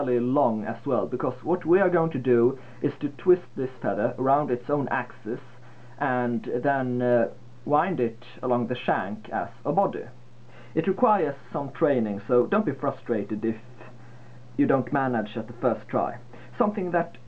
fairly long as well because what we are going to do is to twist this feather around its own axis and then uh, wind it along the shank as a body. It requires some training, so don't be frustrated if you don't manage at the first try. Something that